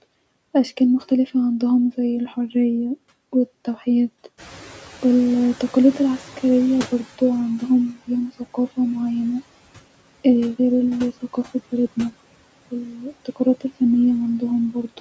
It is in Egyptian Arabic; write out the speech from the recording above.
بأشكال مختلفه عندهم زي الحريه والتوحيد-وال-التقاليد العسكريه بردو عندهم ليهم ثقافه معينه- غير-ال-ثقافه بلدنا-والابتكارات الفنيه عندهم بردو